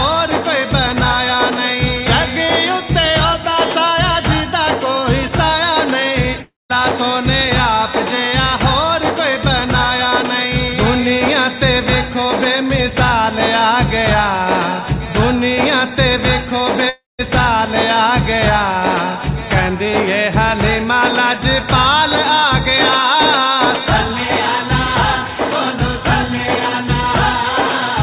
साल आ गया कहती है हाले माला जपाल